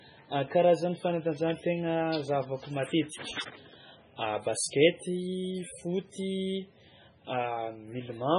A karazany fanatanjahantegna zahavako matetiky: a baskety, foty, milomagno,